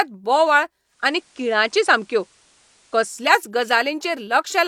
बोवाळ आनी किळांची सामक्यो. कसल्याच गजालींचेर लक्ष